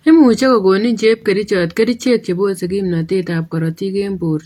Imuche kokonin chepkerichot kerichek che bose kimnotet ab korotik en borto